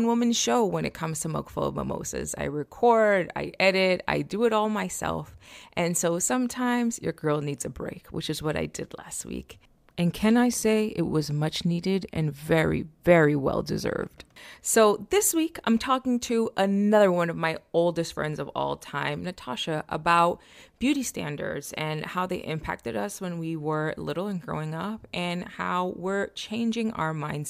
woman show when it comes to Mugful of Mimosas. I record, I edit, I do it all myself. And so sometimes your girl needs a break, which is what I did last week. And can I say it was much needed and very, very well deserved? So, this week I'm talking to another one of my oldest friends of all time, Natasha, about beauty standards and how they impacted us when we were little and growing up, and how we're changing our